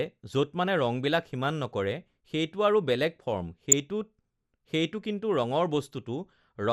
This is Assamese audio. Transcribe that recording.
য'ত মানে ৰঙবিলাক সিমান নকৰে সেইটো আৰু বেলেগ ফৰ্ম সেইটোত সেইটো কিন্তু ৰঙৰ বস্তুটো